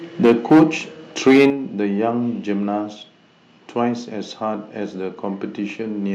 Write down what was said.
the coach trained the young gymnast twice as hard as the competition